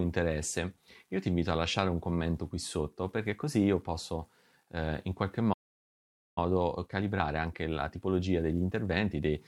interesse, io ti invito a lasciare un commento qui sotto perché così io posso eh, in qualche modo eh, calibrare anche la tipologia degli interventi, dei,